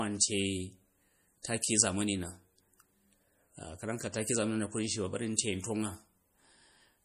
ntyee taki zamani na, ka̱ram ka taki zamani ku ru n shyi ba ba ru ntyei ntong a